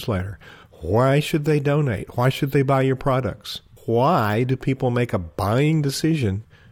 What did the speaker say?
newsletter? Why should they donate? Why should they buy your products? Why do people make a buying decision